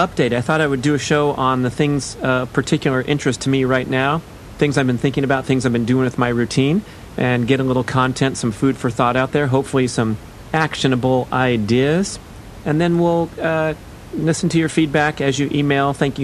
update. I thought I would do a show on the things of particular interest to me right now, things I've been thinking about, things I've been doing with my routine, and get a little content, some food for thought out there, hopefully some actionable ideas. And then we'll uh, listen to your feedback as you email. Thank you